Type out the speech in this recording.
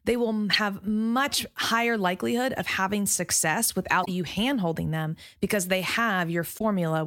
they will have much higher likelihood of having success without you hand holding them because they have your formula,